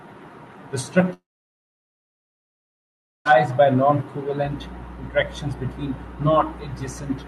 The structure stabilized by noncovalent interactions between nonadjacent